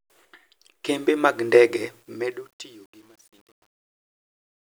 Kembe mag ndege medo tiyo gi masinde mag digital.